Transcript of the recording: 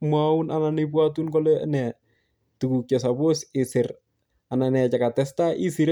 mwaun anan ibwotun kole nee tukuk che suppose isir anan nee che katestai, isire